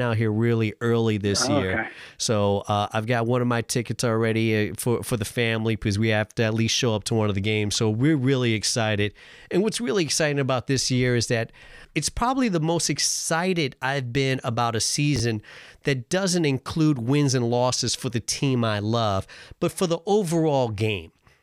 out here really early this oh, year. Okay. So uh, I've got one of my tickets already uh, for, for the family because we have to at least show up to one of the games. So we're really excited. And what's really exciting about this year is that it's probably the most excited I've been about a season that doesn't include wins and losses for the team I love, but for the overall game